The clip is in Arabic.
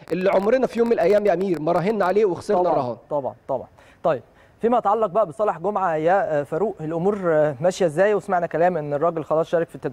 اللي عمرنا في يوم من الايام يا امير ما راهنا عليه وخسرنا طبعًا الرهان طبعا طبعا طيب فيما يتعلق بقى بصالح جمعه يا آه، فاروق الامور آه، ماشيه ازاي وسمعنا كلام ان الراجل خلاص شارك في